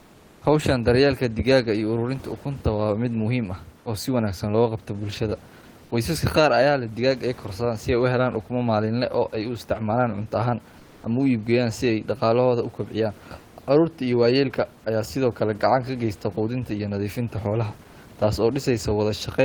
Hawsha daryeelka digaagga iyo ururinta ukunta waa mid muhiim ah oo si wanaagsan looga qabto bulshada. Qoysaska qaar ayaa leh digaag ay korsadaan si ay u helaan ukumo maalinle ah oo ay u isticmaalaan cunto ahaan ama u iibgeeyaan si ay dhaqaalahooda u kobciyaan. Carruurta iyo waayeelka ayaa sidoo kale gacan ka geysta quudinta iyo nadiifinta xoolaha, taas oo dhisaysa wada shaqayn